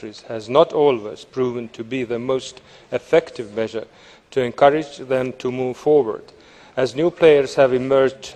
has not always proven to be the most effective measure to encourage them to move forward, as new players have emerged